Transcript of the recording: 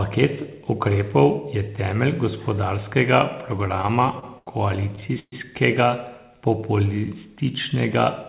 Paket ukrepov je temelj gospodarskega programa koalicijskega populističnega